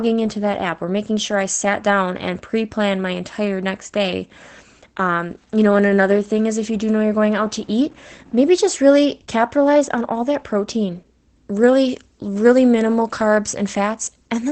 into that app or making sure I sat down and pre planned my entire next day um, you know, and another thing is if you do know you're going out to eat, maybe just really capitalize on all that protein. Really, really minimal carbs and fats, and then